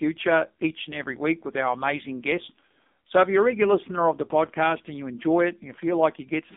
future each and every week with our amazing guests. So if you're a regular listener of the podcast and you enjoy it, you feel like you get